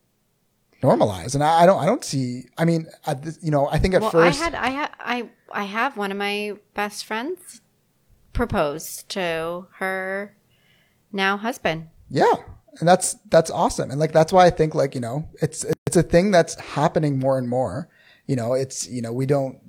Normalized. And I, I don't I don't see I mean, I, you know, I think at well, first I had I I I have one of my best friends propose to her now husband. Yeah. And that's that's awesome. And like that's why I think like, you know, it's it's a thing that's happening more and more. You know, it's you know, we don't,